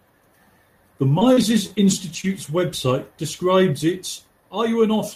The Mises Institute's website describes its Are You An